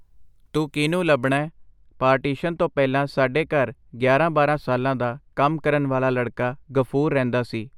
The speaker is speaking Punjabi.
ਤੂੰ ਕੀਹਨੂੰ ਲੱਭਣੈ? ਪਾਰਟੀਸ਼ਨ ਤੋਂ ਪਹਿਲਾਂ ਸਾਡੇ ਘਰ ਗਿਆਰਾਂ-ਬਾਰਾਂ ਸਾਲਾਂ ਦਾ ਕੰਮ ਕਰਨ ਵਾਲਾ ਲੜਕਾ ਗ਼ਫੂਰ ਰਹਿੰਦਾ ਸੀ.